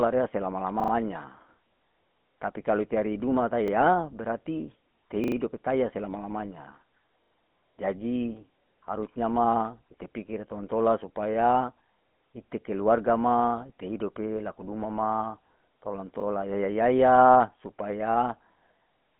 re selama lamanya, tapi kalu ite ari duma reya berarti ite hidop tanya selama lamanya, jadi harus nama iter pikir intola supaya iter keluarga ma iter hidope laku duma ma tolan tola yayaya supaya